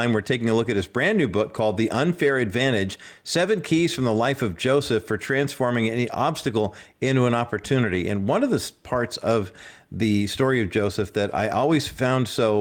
Line, we're taking a look at his brand new book called The Unfair Advantage Seven Keys from the Life of Joseph for Transforming Any Obstacle into an Opportunity. And one of the parts of the story of Joseph that I always found so